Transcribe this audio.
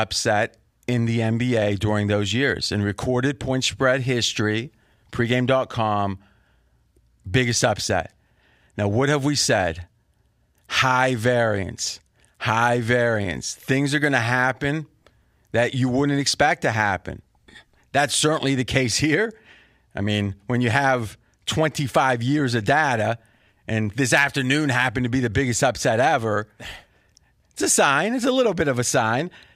upset in the NBA during those years. In recorded point spread history, pregame.com, biggest upset. Now, what have we said? High variance, high variance. Things are going to happen that you wouldn't expect to happen. That's certainly the case here. I mean, when you have 25 years of data, and this afternoon happened to be the biggest upset ever. It's a sign. It's a little bit of a sign.